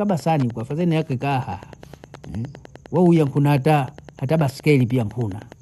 kama sinyikwa afadhali nieke kaha, we uya kuna taa, hata baiskeli pia nkuna,